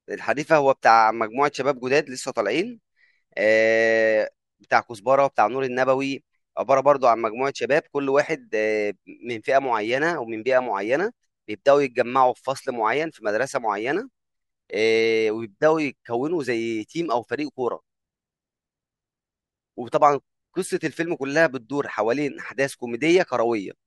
الحريفة هو بتاع مجموعة شباب جداد لسه طالعين آه، بتاع كزبره بتاع نور النبوي عباره برضو عن مجموعه شباب كل واحد آه، من فئه معينه ومن بيئه معينه بيبداوا يتجمعوا في فصل معين في مدرسه معينه آه، ويبداوا يكونوا زي تيم او فريق كوره وطبعا قصه الفيلم كلها بتدور حوالين احداث كوميديه كرويه